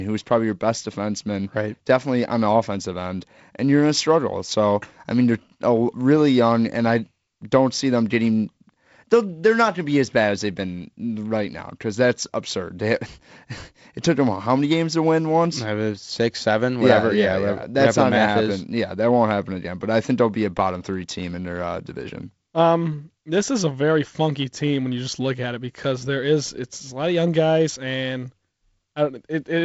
who is probably your best defenseman, right? Definitely on the offensive end, and you're in a struggle. So I mean, they're really young, and I don't see them getting. They're not going to be as bad as they've been right now because that's absurd. They, it took them how many games to win once? Six, seven, whatever. Yeah, yeah, yeah, yeah. that's not going to happen. Is. Yeah, that won't happen again. But I think they'll be a bottom three team in their uh, division. Um, this is a very funky team when you just look at it because there is it's a lot of young guys and I don't. It, it